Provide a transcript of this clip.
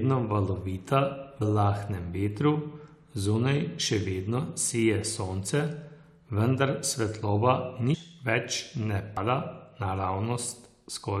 valovita v lahnem vetru, zunaj še vedno sije sonce, vendar svetloba več ne pada naravnost